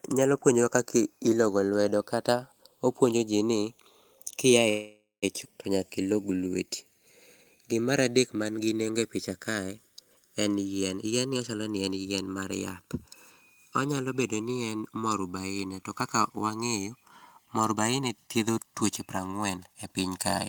nyalo puonjowa kaka ilogo lwedo kata opuonjo ji ni kia e cho to nyaka ilog lweti. Gi mar adek man gi nengo e picha kae, en yien , yien ni ochalo ni en yien mar yath. Onyalo bedo ni en Mwarubaine to kaka wang'eyo, Mwarubaine chiedho tuoche piero ang'wen e piny kae.